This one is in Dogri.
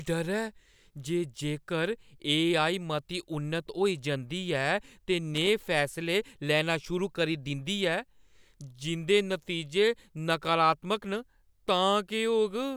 डर ऐ जे जेकर एआई मती उन्नत होई जंदी ऐ ते नेहे फैसले लैना शुरू करी दिंदी ऐ जिंʼदे नतीजे नकारात्मक न, तां केह् होग।